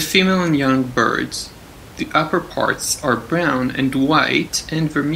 female and young birds, the upperparts are brown and white and